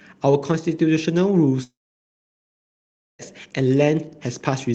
our Constitutional rules and land has past